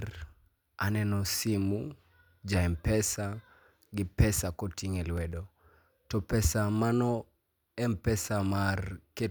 aneno simu, ja M-Pesa , gi pesa koting'o e lwedo. To pesa mano M-Pesa mar keto